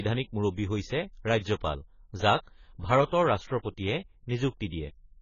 সাংবিধানিক মুৰব্বী হৈছে ৰাজ্যপাল, যাক ভাৰতৰ ৰাষ্ট্ৰপতিয়ে নিযুক্তি দিয়ে।